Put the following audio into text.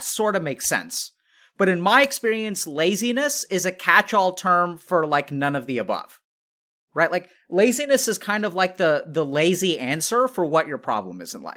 sort of makes sense. But in my experience, laziness is a catch all term for, like, none of the above. Right? Like, laziness is kind of like the, the lazy answer for what your problem is in life.